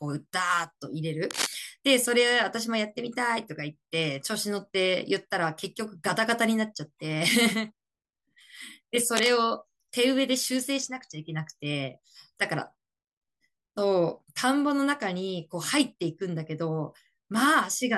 う、ダーッと入れる。で、それ私もやってみたいとか言って、調子乗って言ったら結局ガタガタになっちゃって、で、それを手植えで修正しなくちゃいけなくて、だから、そう、田んぼの中にこう入っていくんだけど、まあ足が